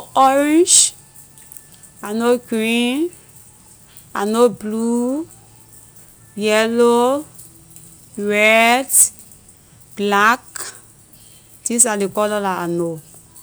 orange I know green I know blue yellow red black these are ley color la I know